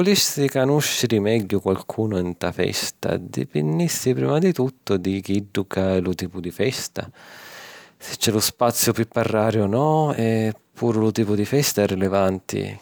vulissi canùsciri megghiu qualcunu nta na festa, dipinnissi prima di tuttu di chiddu ca è lu tipu di festa. Si c’è lu spaziu pi parrari o no, e puru lu tipu di festa è rilevanti.